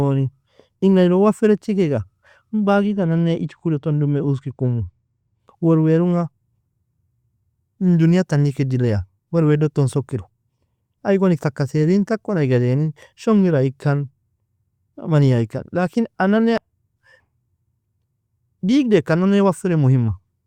goni, inga aylon wafirechikaiga, bagig anane ichiku doton dume uski kumu, werwearunga in dunyal tagnikidileia, werwea doto sukiru, igon taka terin, takon iga dainin, shongira ikan maniya ikan lakin anane digid eka anane wafire muhimma.